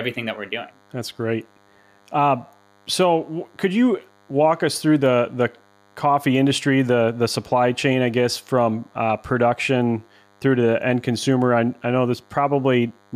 everything that we're doing. That's great. Uh, so, w- could you walk us through the the coffee industry, the the supply chain, I guess, from uh, production through to the end consumer? I, I know there's probably